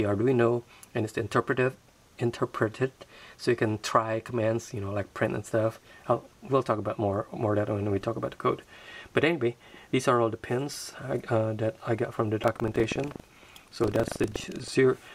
Arduino, and it's interpretive, interpreted, so you can try commands, you know, like print and stuff. I'll, we'll talk about more more that when we talk about the code. But anyway, these are all the pins I, uh, that I got from the documentation. So that's the zero,